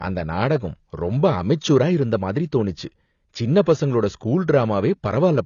அந்த நாடகம் ரொம்ப அமெச்சூரா இருந்த மாதிரி தோணிச்சு. சின்ன பசங்களோட ஸ்கூல் டிராமாவே பரவால்ல